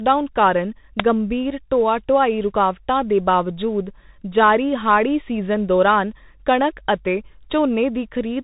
ਕਾਰਨ ਗੰਭੀਰ ਢੋਆ ਢੁਆਈ ਰੁਕਾਵਟਾਂ ਦੇ ਬਾਵਜੂਦ, ਜਾਰੀ ਹਾੜ੍ਹੀ ਸੀਜ਼ਨ ਦੌਰਾਨ ਕਣਕ ਅਤੇ ਝੋਨੇ ਦੀ ਖ਼ਰੀਦ